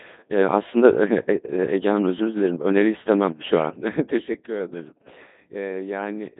Eee, aslında e, e, Ege Hanım, özür dilerim. Öneri istemem şu an. Teşekkür ederim. Ee, yani